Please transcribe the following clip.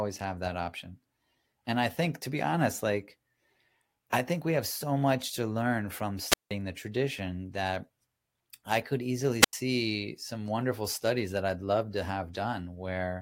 always have that option and i think to be honest like I think we have so much to learn from studying the tradition that I could easily see some wonderful studies that I'd love to have done where